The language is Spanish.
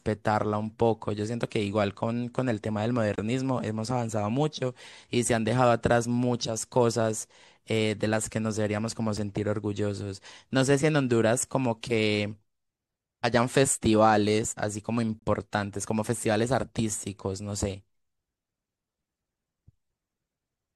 respetarla un poco. Yo siento que igual con, con el tema del modernismo hemos avanzado mucho y se han dejado atrás muchas cosas eh, de las que nos deberíamos como sentir orgullosos. No sé si en Honduras como que hayan festivales así como importantes, como festivales artísticos, no sé.